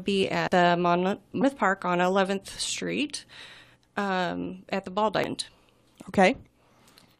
be at the Mon- Monmouth Park on 11th Street um, at the Ball Diamond. Okay.